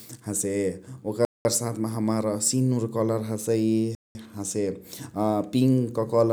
। हसे ओकर साथ मा हमार सिनुर कलर हसइ । हसे अ पिन्क कलर